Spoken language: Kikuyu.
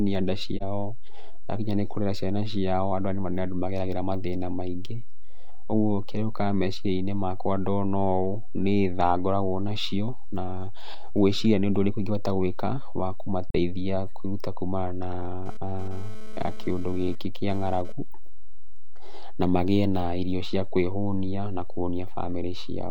nda ciao, hakinya nĩ kũrera ciana ciao, andũ aya nĩ andũ mageragĩra mathĩna maingĩ. Ũguo kĩrĩa gĩũkaga meciria-inĩ makwa ndona ũũ, nĩ tha ngoragwo nacio na gwĩciria nĩ ũndũ ũrĩkũ ingĩhota gwĩka wa kũmateithia kwĩruta kumana na kĩũndũ gĩkĩ kĩa ng'aragu, na magĩĩ na irio cia kwĩhũnia na kũhũnia bamĩrĩ ciao.